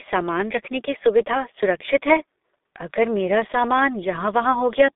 सामान रखने की सुविधा सुरक्षित है? अगर मेरा सामान यहाँ वहाँ हो गया